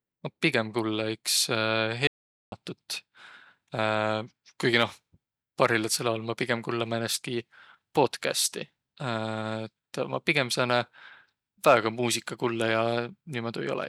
Ma pigem kullõ iks helüraamatut. Kuigi noh, parhilladsõl aol ma pigem kullõ määnestki podcasti. Et ma pigem sääne väega muusigakullõja niimuudu ei olõq